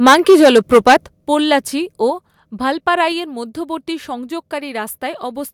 Monkey জলপ্রপাত পোল্লাচি ও ভালপারাইয়ের মধ্যবর্তী সংযোগকারী রাস্তায় অবস্থিত।